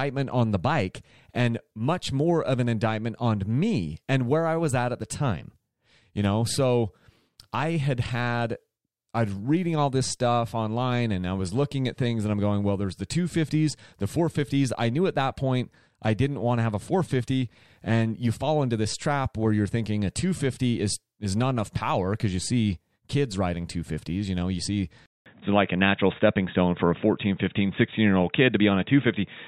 indictment on the bike and much more of an indictment on me and where I was at at the time. You know, so I had had I was reading all this stuff online and I was looking at things and I'm going, well, there's the 250s, the 450s. I knew at that point I didn't want to have a 450. And you fall into this trap where you're thinking a 250 is, is not enough power because you see kids riding 250s. You know, you see it's like a natural stepping stone for a 14, 15, 16 year old kid to be on a 250.